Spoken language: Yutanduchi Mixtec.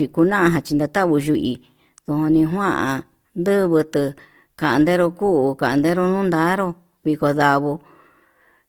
yikunaján yatanguo yui ndoni njuuan ndungutu, kandenru kuu kandero undaruu viko ndanguu